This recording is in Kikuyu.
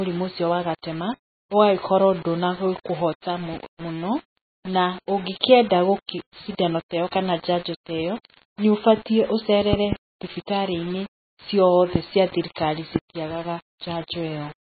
mũrimũ ũcio wa gatema, ũgagĩkorwo ndũnagĩkũhoota mũno, na ũngĩkĩenda cindano te yo kana njanjo te yo, nĩ ũbatiĩ ũcerere thibitarĩ-inĩ ciothe cia thirikari citiagaga njanjo ĩyo.